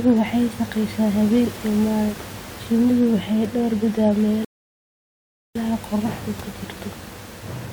waxay shaqaysaa habeen iyo maalin. Shinnidu waxay door bidaa meelaha qorraxdu ka jirto.